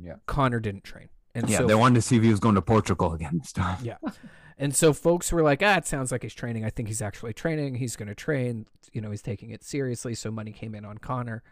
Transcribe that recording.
Yeah, Conor didn't train. And yeah, so, they wanted to see if he was going to Portugal again this time. yeah. And so folks were like, ah, it sounds like he's training. I think he's actually training. He's going to train. You know, he's taking it seriously. So money came in on Conor.